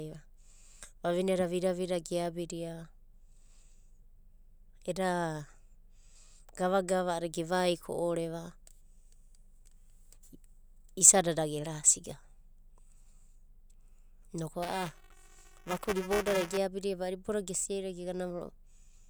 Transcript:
Vavineda vida vida geabidia va eda gava gava a'adia gevai ko'oreva, isada da gerasigava. Inoku va kuda iboudada geabiva a'ada iboudada gesreidia